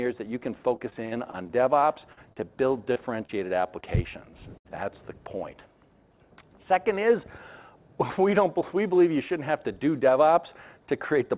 that you can focus in on DevOps to build differentiated applications. That's the point. Second is we don't we believe you shouldn't have to do DevOps to create the